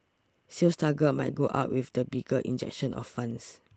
sales targets might go up with the bigger injection of funds